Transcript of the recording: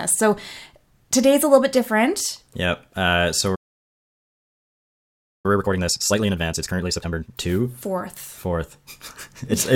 So today's a little bit different. Yep. Uh, so we're recording this slightly in advance. It's currently September 2? 4th. 4th. it's,